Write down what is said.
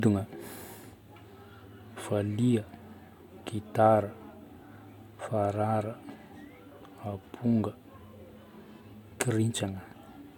valiha, gitara, farara, aponga, korintsagna.